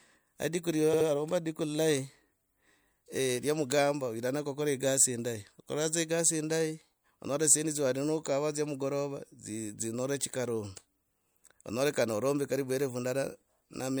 Lidiku riya, aromba lidiku lilahi rya mugamba uu wirane kukora egasi indahi. Oraa gasi indahi onyore dzisendi dzya wali nokava dzya mukorava dzinyoreche kavuna onyole kana urambi. Karibu elfu ndala na